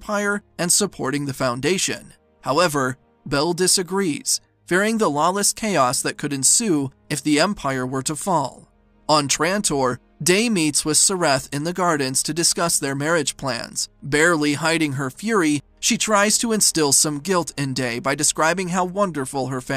Empire and supporting the Foundation. However, Bel disagrees, fearing the lawless chaos that could ensue if the Empire were to fall. On Trantor, Day meets with Sareth in the gardens to discuss their marriage plans. Barely hiding her fury, she tries to instill some guilt in Day by describing how wonderful her